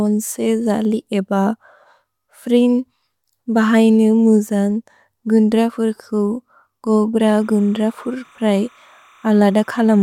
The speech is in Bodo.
मन्से जलि एब फ्रिन् बहैनु मौजन् गुन्द्र सफुर्कु गोब्र गुन्द्र सफुर् प्रए अलद कलम।